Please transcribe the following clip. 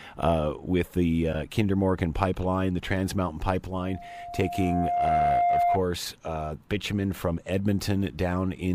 uh, with the uh, Kinder Morgan pipeline, the Trans Mountain pipeline, taking, uh, of course, uh, bitumen from Edmonton down